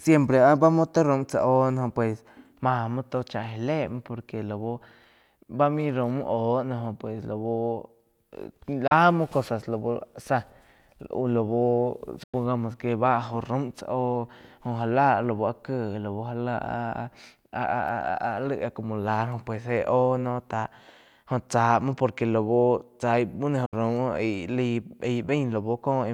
siempre áh ba muo tá raum tsá óh jo pues má muo tó chá já le muo por que lau bá main raum óh pues lau láh muo cosas lau záh lau supongamos que vá jo raum tsá oh jó lá laú áh kieh já laá áh-áh-áh laig acomodar jéh óh no táh jo tsá muo por que lau tsai ba nó jo raum aíh bain lau cóh